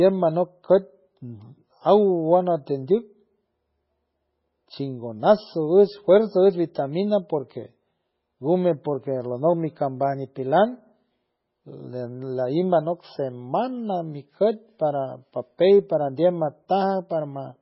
mbiemb mano kut awanante ndyuk chingonazo gus fuerza, gus vitamina porque gu me porque alock nicambajat para nikut pilan de lailan nok semana mi kut para papey para nde mataj para ma,